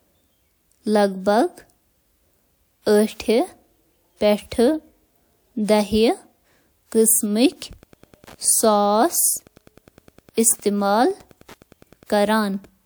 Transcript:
چھِ واریاہ مُختٔلِف قٕسمٕک سوس استعمال گژھان،